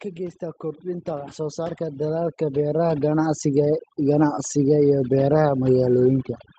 ka geysataa kordhinta wax-soo-saarka dalagga beeraha ganacsiga iyo beeraha magaalooyinka.